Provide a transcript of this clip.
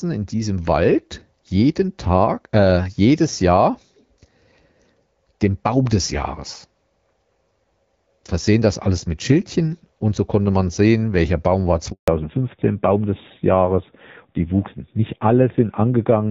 in diesem Wald jeden Tag, äh, jedes Jahr den Baum des Jahres. Versehen das alles mit Schildchen und so konnte man sehen, welcher Baum war 2015 Baum des Jahres. Die wuchsen. Nicht alle sind angegangen,